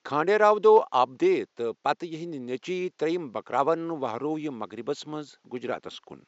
کھانڈیراو دابھدے تہٕ پتہٕ یِہٕنٛدۍ نیٚچِوۍ تریم بکراون ؤہروو یہِ مغربس منٛز گُجراتس کُن۔